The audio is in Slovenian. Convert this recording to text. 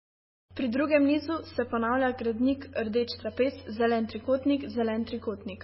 Pri drugem nizu se ponavlja gradnik rdeč trapez, zelen trikotnik, zelen trikotnik.